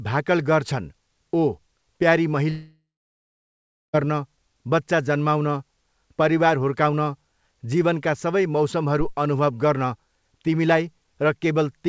भाकल गर्छन्, 'ओह! प्यारी महिला, गर्न, बच्चा जन्माउन, परिवार हुर्काउन, जीवनका सबै मौसमहरू अनुभव गर्न तिमीलाई र केवल